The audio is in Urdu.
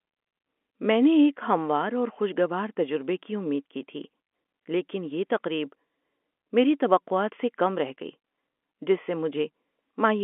میں نے ایک ہموار اور خوشگوار تجربے کی امید کی تھی، لیکن یہ تقریب میری توقعات سے کم رہ گئی، جس سے مجھے